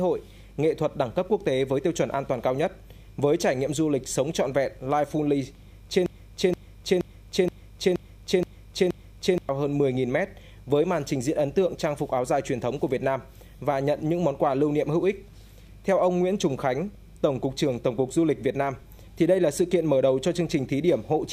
hội, nghệ thuật đẳng cấp quốc tế với tiêu chuẩn an toàn cao nhất. Với trải nghiệm du lịch sống trọn vẹn Life Fully, trên hơn 10.000 m với màn trình diễn ấn tượng trang phục áo dài truyền thống của Việt Nam và nhận những món quà lưu niệm hữu ích. Theo ông Nguyễn Trùng Khánh, Tổng cục trưởng Tổng cục Du lịch Việt Nam, thì đây là sự kiện mở đầu cho chương trình thí điểm hộ